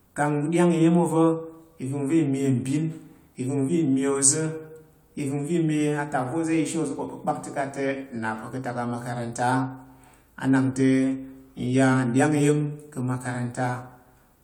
kana̱ i oza̱ ivangva̱ i nye atak va̱ oza̱ ya ishi oza̱ ka’ pa̱ kpaktəkat te, nn’a pa̱ ka̱tak. Amakaranta a. A nak te n ya nɗyang iya̱n ka̱ makaranta